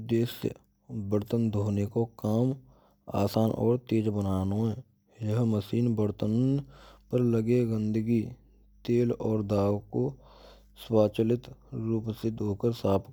udeshya baartan dhone ko kam aasaan aur teej banano hay. Yah machine baartan par lage gandage tel aur daav ko svachchhalit roop se dhokar saaph